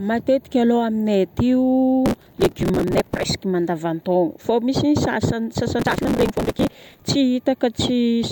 Matetiky alôha aminay aty io, légumes aminay presque mandavantaogno. Fô misy sasany, sasantsasany amin'iregny fô ndraiky tsy hita ka tsy